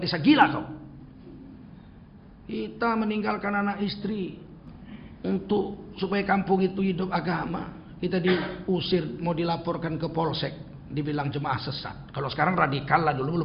desa, gila kau. Kita meninggalkan anak istri untuk supaya kampung itu hidup agama kita diusir mau dilaporkan ke polsek dibilang jemaah sesat kalau sekarang radikal lah dulu